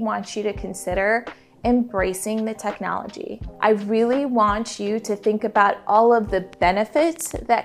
want you to consider embracing the technology. I really want you to think about all of the benefits that